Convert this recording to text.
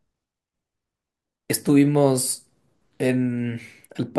Estuvimos en el